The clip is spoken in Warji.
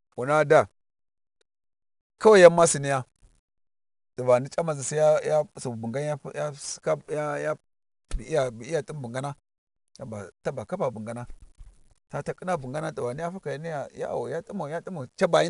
wuna daa kawai yan ma siniya, t'ivani c'amazi sai ya bu iya t'im bugana ta ba kappa bugana ta takhina bugana ta t'ivani ya faka yaniya yawau ya t'imau t'imau caba hyi